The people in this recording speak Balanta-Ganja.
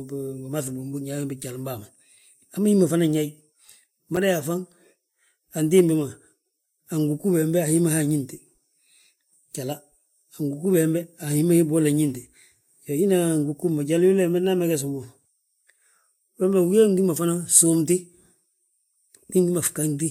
bmahŧi binbúŋ njali ma binbúli bembe jalim bàa ma. Hamma hi ma fana nyaayi, mmada yaa faŋ antimbi ma, angugubi hembe a hi ma hi añínte. Jala, ngugubi hembe, a hi ma hi bigolla ñínte. Iyoo, hina angugube jali willi wembe nda amegesi wi mo, wembe wi gí ge ngi hi ma fana suumti. Fgi ngi hi ma fgaŋti,